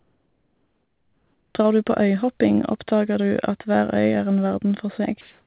Drar du på øyhopping, oppdager du at hver øy er en verden for seg.